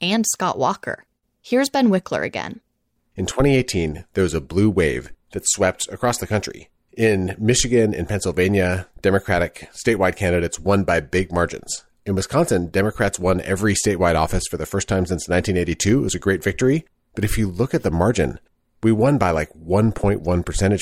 and Scott Walker. Here's Ben Wickler again. In 2018, there was a blue wave that swept across the country. In Michigan and Pennsylvania, Democratic statewide candidates won by big margins. In Wisconsin, Democrats won every statewide office for the first time since 1982. It was a great victory. But if you look at the margin, we won by like 1.1 percentage